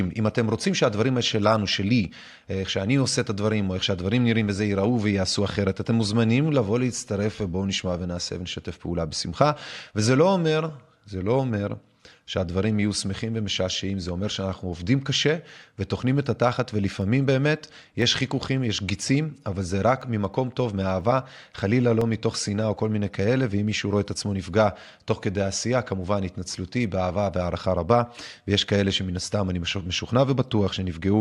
אם אתם רוצים שהדברים שלנו, שלי, אה, איך שאני עושה את הדברים, או איך שהדברים נראים וזה ייראו ויעשו אחרת, אתם מוזמנים לבוא להצטרף ובואו נשמע ונעשה ונשתף פעולה בשמחה. וזה לא אומר, זה לא אומר שהדברים יהיו שמחים ומשעשעים. זה אומר שאנחנו עובדים קשה וטוחנים את התחת, ולפעמים באמת יש חיכוכים, יש גיצים, אבל זה רק ממקום טוב, מאהבה, חלילה לא מתוך שנאה או כל מיני כאלה, ואם מישהו רואה את עצמו נפגע תוך כדי עשייה, כמובן התנצלותי, באהבה והערכה רבה, ויש כאלה שמן הסתם, אני משוכנע ובטוח שנפגעו